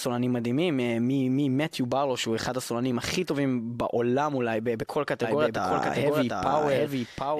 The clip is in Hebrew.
סולנים מדהימים, אה, ממתיו ברלו, שהוא אחד הסולנים הכי טובים בעולם אולי, בכל קטגוריית ה-heavy power